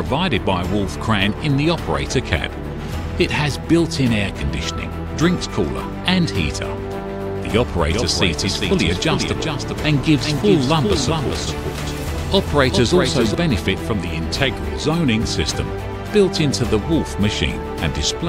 provided by Wolffkran in the operator cab. It has built-in air conditioning, drinks cooler and heater. The operator seat is fully adjustable and gives full lumbar support. Operators also benefit from the integral zoning system built into the Wolff machine and displayed